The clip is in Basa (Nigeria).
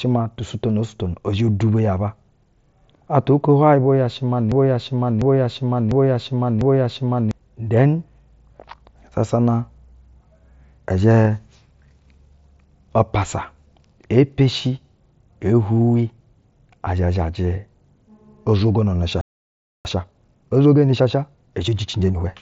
bwoya shɛ maa ni Na zhɛ, sasana ɛ zhɛ piasa, ee pshi ee hwuwi, a zha zhajɛ o zhogono na ashasha. Ee zweheni na ashasha, ɛ zhɛ jiciŋ